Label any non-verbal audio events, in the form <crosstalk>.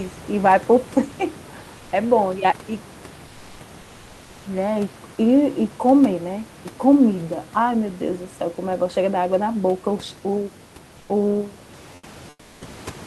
e vai pro frio. <laughs> É bom. E, a- e, né, e, e- e comer, né? E comida. Ai, meu Deus do céu, como é bom. Chega da água na boca, o, ch- o, o